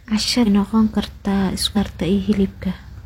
Cashada noqon kartaa isku khudaarta iyo hilibka.